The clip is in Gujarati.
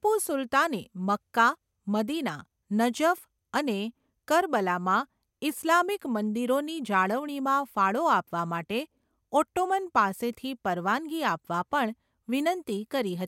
સુલતાને મક્કા, મદીના, નજફ અને કરબલામાં ઇસ્લામિક મંદિરોની જાળવણીમાં ફાળો આપવા માટે ઓટ્ટોમન પાસેથી પરવાનગી આપવા પણ વિનંતી કરી